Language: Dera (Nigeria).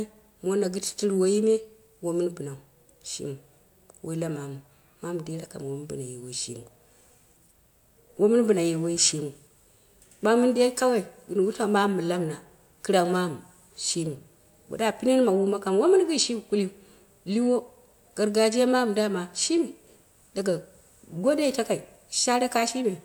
mono gtitiru woyine won min binau shimi oi la mamuu mamu dera kam wo min bin a shimiu, wo mɨn bina ye woyi shimiu, ɓau muni da kawai gɨn wutau wo min binye woyi shimiu, ɓau mun i dai kawai gɨn wutau mamu lamna kɨtau mamu shimi, ɓo da pinen ma wolma kam lɨwo gagrajiya mama dama shimi, daga godoi takai, share kashiime,